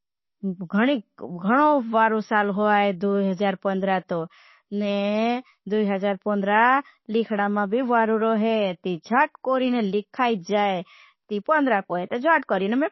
घणो बारू साल को आये दूई हज्यार पंद्रा तो ने दूई। हज्यार पंद्रा लिखडा मा भी बारू रो है। ती जट करीने। लिखाई जाए ती पंद्रा कोये ते जट करीने मैं